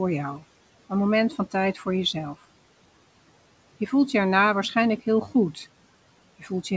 jou, een moment van tijd voor jezelf. Je voelt je erna waarschijnlijk heel goed je voelt je